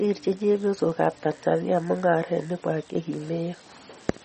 rirchini chepyosokab Tanzania mung'arenikwak che kimeiyo